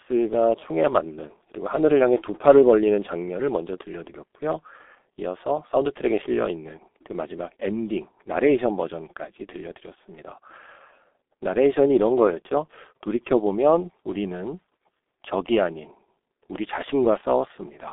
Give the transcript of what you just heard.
엘리아스가 총에 맞는 그리고 하늘을 향해 두 팔을 벌리는 장면을 먼저 들려드렸고요. 이어서 사운드 트랙에 실려 있는 그 마지막 엔딩, 나레이션 버전까지 들려드렸습니다. 나레이션이 이런 거였죠. 돌이켜보면 우리는 적이 아닌 우리 자신과 싸웠습니다.